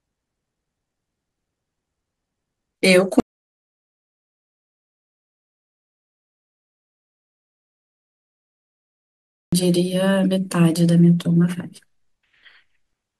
Eu diria metade da minha turma faz.